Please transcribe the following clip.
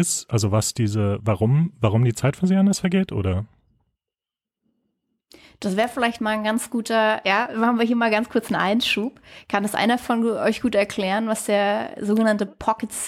ist? Also was diese, warum, warum die Zeit für sie anders vergeht, oder? Das wäre vielleicht mal ein ganz guter, ja, machen wir hier mal ganz kurz einen Einschub. Kann das einer von euch gut erklären, was der sogenannte Pocket